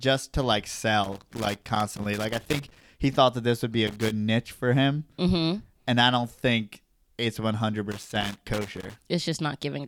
just to like sell like constantly. Like I think he thought that this would be a good niche for him. Mm-hmm and I don't think it's 100% kosher. It's just not giving